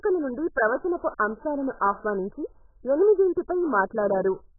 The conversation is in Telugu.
నుండి ప్రవచనపు అంశాలను ఆహ్వానించి, ఎనిమిదింటిపై మాట్లాడారు.